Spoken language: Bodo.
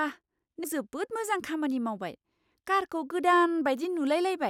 नों जोबोद मोजां खामानि मावबाय। कारखौ गोदान बायदि नुलाय लायबाय!